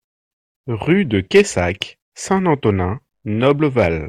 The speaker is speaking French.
Rue de Cayssac, Saint-Antonin-Noble-Val